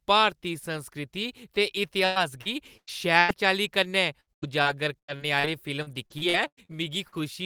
भारती संस्कृति ते इतिहास गी शैल चाल्ली कन्नै उजागर करने आह्‌ली फिल्म दिक्खियै मिगी खुशी